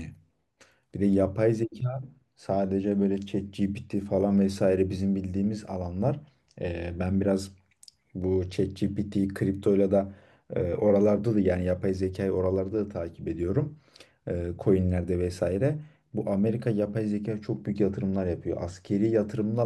bir de yapay zeka sadece böyle ChatGPT falan vesaire bizim bildiğimiz alanlar. Ee, ben biraz bu ChatGPT, kriptoyla da e, oralarda da yani yapay zekayı oralarda da takip ediyorum. E, coinlerde vesaire. Bu Amerika yapay zeka çok büyük yatırımlar yapıyor. Askeri yatırımlarla